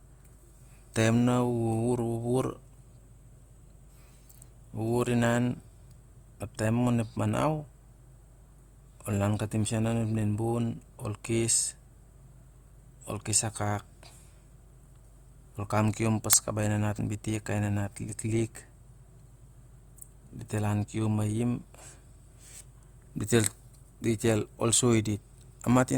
tailu na u wuwur wawar, wuwur uian taim onep manau, ol an katun sen oenp nen bua, kes, ol kes akak, ol kam kium pas kai nanat metik, kai nanat liklik. Dit el an kium mai- im. Ol kam pas dit. Aaat